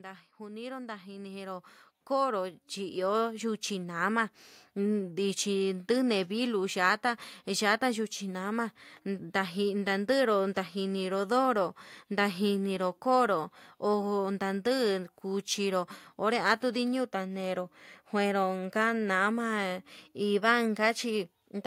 najuniru laninro koro chi iho nduchi nama ndichi noni viluu, yata yata nuchi nama ndajin nadero ndajiniro donró, ndajiniro koro ho ndanduu cuchinro onre atuu ndiñuu tanero njuerón ka nama hívan kachi